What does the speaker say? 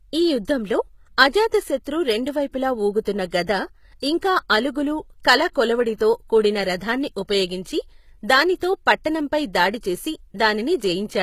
ఈ యుద్ధంలో, అజాతశత్రు రెండు వైపులా ఊగుతున్న గద ఇంకా అలుగులు కల కొడవలితో కూడిన రథాన్ని ఉపయోగించి, దానితో పట్టణంపై దాడి చేసి దానిని జయించాడు.